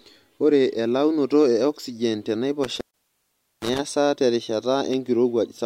Ore elaunoto e oxygen tenaiposha neasa terishata enkirowuaj sapuk.